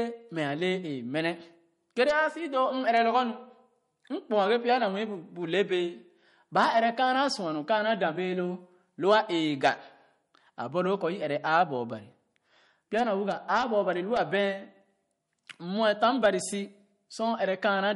mɛ a lɛɛee méne kɛɛrɛ a si doo m ɛrɛ lorgor nu m kpoghe pya na wii bu le bɛɛ ba a ɛrɛ kaana sua nu kaana da bɛɛ loo lo a ɛgah a borloo kɔ é ɛrɛ áá boo Bari pya na wuga áá boo Bari lu a bea m mue tamn Bari si sor o ɛrɛ kaana